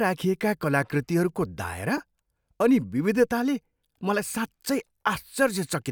राखिएका कलाकृतिहरूको दायरा अनि विविधताले मलाई साँच्चै आश्चर्यचकित